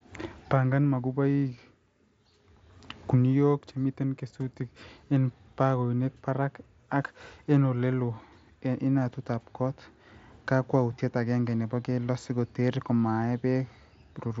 pangan mabugoik/guniok chemiten kesutik en baoinik parak ak en oleloo en inatutab koot. kakwautiet agenge nebo keldo sikoteer komaee beek